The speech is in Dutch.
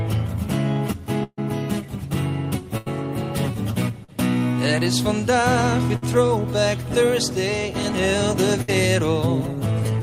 Het is vandaag weer Throwback Thursday in heel de wereld.